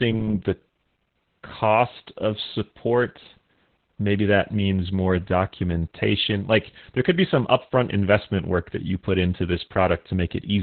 the cost of support maybe that means more documentation like there could be some upfront investment work that you put into this product to make it